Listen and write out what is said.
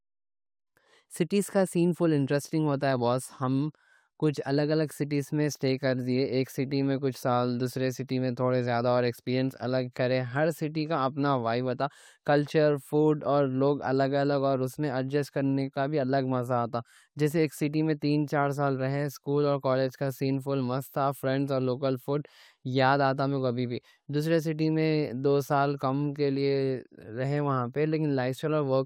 سٹیز کا سین فل اِنٹرسٹنگ ہوتا ہے بوس، ہم کچھ الگ الگ سٹیز میں سٹے کر دیئے۔ ایک سٹی میں کچھ سال، دوسرے سٹی میں تھوڑے زیادہ، اور ایکسپیرینس الگ۔ ہر سٹی کا اپنا وائب ہوتا، کلچر، فوڈ اور لوگ الگ الگ، اور اس میں اَجسٹ کرنے کا بھی الگ محسوس ہوتا۔ جیسے ایک سٹی میں تین چار سال رہے، اسکول اور کالج کا سین فل مزہ تھا، فرینڈز اور لوکل فوڈ یاد آتا، میں کبھی بھی۔ دوسرے سٹی میں دو سال کم کے لیے رہے وہاں پہ، لیکن لائف اسٹائل اور ورک